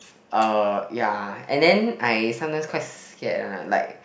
uh ya and then I sometime quite scared ah like